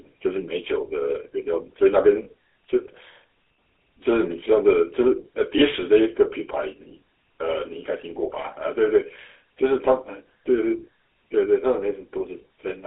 就是美酒的原料，所以那边就就是你知道的，就是呃蝶石这一个品牌，你呃你应该听过吧？啊，对不对，就是它，呃对对对对，它的梅子都是在那